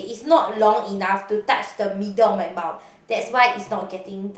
it's not long enough to touch the middle of my mouth that's why it's not getting